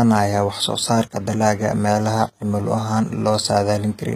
wax-soo-saarka dalagga meelaha cimilo ahaan aan la saadaalin karin.